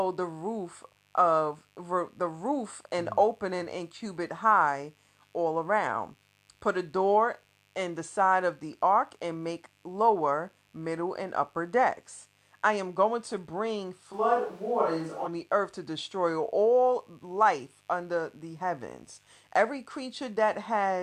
the roof of the roof an mm-hmm. opening and cubit high all around. Put a door and the side of the ark and make lower, middle, and upper decks. I am going to bring flood waters on the earth to destroy all life under the heavens, every creature that has